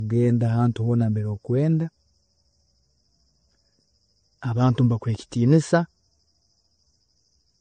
kugenda ahantu hoona mbere okwenda, abantu nibakuha ekitiinisa,